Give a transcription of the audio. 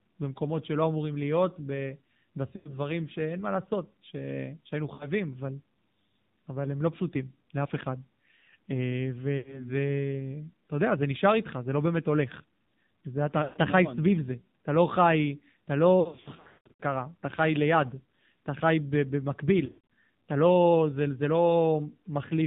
במקומות שלא אמורים להיות, ב, ועשינו דברים שאין מה לעשות, ש, שהיינו חייבים, אבל, אבל הם לא פשוטים לאף אחד. אה, וזה, אתה יודע, זה נשאר איתך, זה לא באמת הולך. זה, אתה, אתה נכון. חי סביב זה, אתה לא חי, אתה לא שכחת שזה קרה, אתה חי ליד, אתה חי במקביל, אתה לא, זה, זה לא מחליף,